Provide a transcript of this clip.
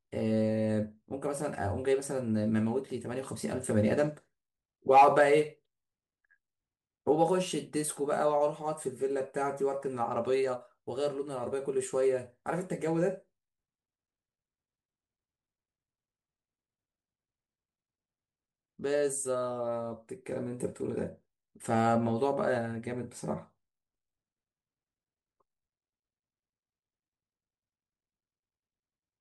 آه، ممكن مثلا اقوم جاي مثلا مموت لي 58 الف بني ادم واقعد بقى ايه وبخش الديسكو بقى واروح اقعد في الفيلا بتاعتي واركن العربيه واغير لون العربيه كل شويه عارف انت الجو ده بالظبط الكلام اللي انت بتقوله ده فالموضوع بقى جامد بصراحه